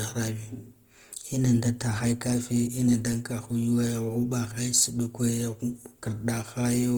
hrabi nada taha kafe inada ankahu yuwe huba he suɗuke, karɗahaye